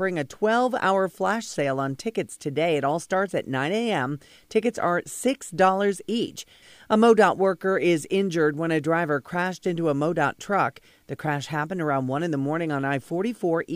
a 12 hour flash sale on tickets today. It all starts at 9 a.m. Tickets are $6 each. A MoDOT worker is injured when a driver crashed into a MoDOT truck. The crash happened around 1 in the morning on I 44